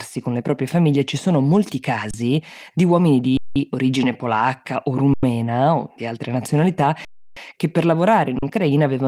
con le proprie famiglie, ci sono molti casi di uomini di origine polacca polacca o rumena o di altre nazionalità che per lavorare in Ucraina avevano